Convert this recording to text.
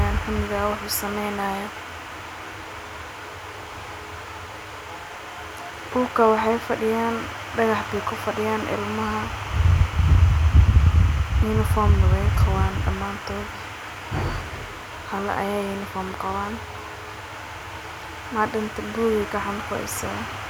cunugaan wuxu sameynaya. Dulka waxay fidiyaan dagax bay kufadiyaan ilmaha uniform na way qawaan damantodha hala aya uniform qawaan madam ta book ay gacanta kuhays